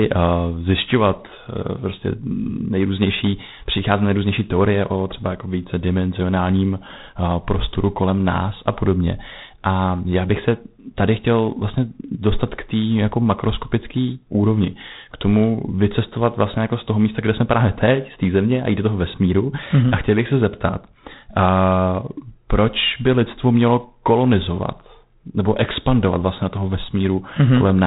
eh, zjišťovat eh, prostě nejrůznější, přichází nejrůznější teorie o třeba jako více dimenzionálním eh, prostoru kolem nás a podobně. A já bych se tady chtěl vlastně dostat k té jako makroskopické úrovni, k tomu vycestovat vlastně jako z toho místa, kde jsme právě teď, z té země a jít do toho vesmíru. Mm-hmm. A chtěl bych se zeptat, a proč by lidstvo mělo kolonizovat nebo expandovat vlastně na toho vesmíru mm-hmm. kolem